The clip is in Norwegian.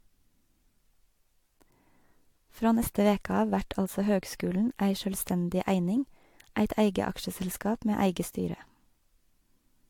Frå neste veke av vert altså høgskulen ei sjølvstendig eining, eit eige aksjeselskap med eige styre.